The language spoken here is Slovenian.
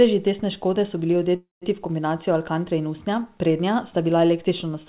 Sedeži testne škode so bili odeti v kombinacijo alkantre in usnja, prednja sta bila električno